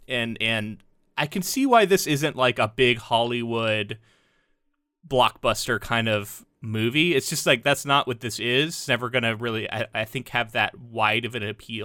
and and I can see why this isn't like a big Hollywood blockbuster kind of movie. It's just like that's not what this is. It's never gonna really, I, I, think, have that wide of an appeal.